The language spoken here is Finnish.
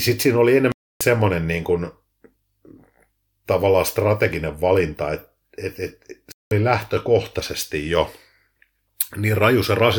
sitten siinä oli enemmänkin semmoinen niin kuin, tavallaan strateginen valinta, että et, et, oli lähtökohtaisesti jo niin raju se